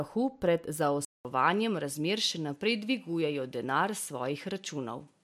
strahu pred zaostrovanjem razmer še naprej dvigujejo denar s svojih računov.